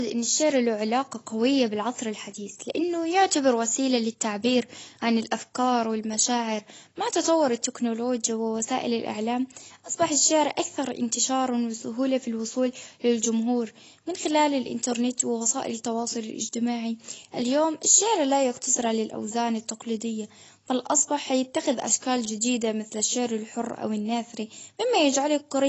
إن الشعر له علاقة قوية بالعصر الحديث، لإنه يعتبر وسيلة للتعبير عن الأفكار والمشاعر، مع تطور التكنولوجيا ووسائل الإعلام أصبح الشعر أكثر إنتشارا وسهولة في الوصول للجمهور، من خلال الإنترنت ووسائل التواصل الإجتماعي، اليوم الشعر لا يقتصر علي الأوزان التقليدية، فالأصبح هيتخذ أفكار جديدة مثل الشعر الحر أو النافري، مما يجعلك قريب